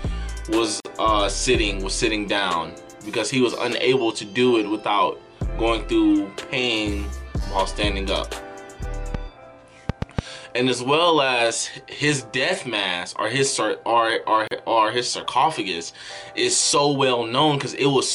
was uh, sitting, was sitting down because he was unable to do it without going through pain while standing up. And as well as his death mask or his or, or, or his sarcophagus is so well known because it was